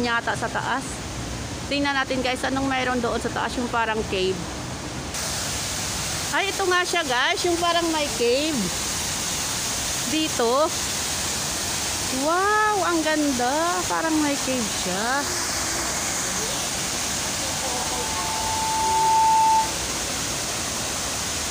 yata sa taas. Tingnan natin guys, anong mayroon doon sa taas yung parang cave. Ay, ito nga siya guys, yung parang may cave. Dito. Wow, ang ganda. Parang may cave siya.